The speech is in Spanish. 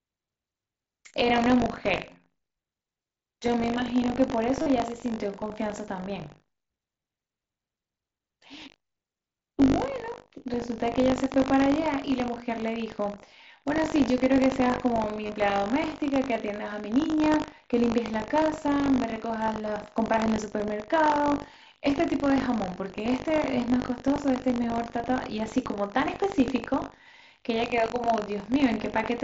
Era una mujer. Yo me imagino que por eso ella se sintió en confianza también. Bueno, resulta que ella se fue para allá y la mujer le dijo, bueno, sí, yo quiero que seas como mi empleada doméstica, que atiendas a mi niña, que limpies la casa, me recojas las compras en el supermercado, este tipo de jamón, porque este es más costoso, este es mejor, tata, y así como tan específico que ella quedó como, Dios mío, ¿en qué paquete